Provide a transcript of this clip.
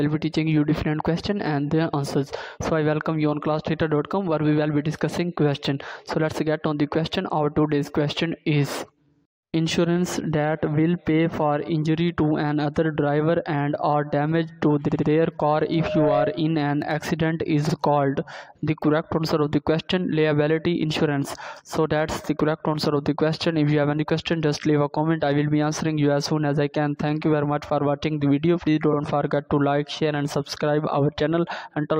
will be teaching you different question and their answers so i welcome you on classtheta.com where we will be discussing question so let's get on the question our today's question is insurance that will pay for injury to another driver and or damage to their car if you are in an accident is called the correct answer of the question liability insurance so that's the correct answer of the question if you have any question just leave a comment i will be answering you as soon as i can thank you very much for watching the video please don't forget to like share and subscribe our channel until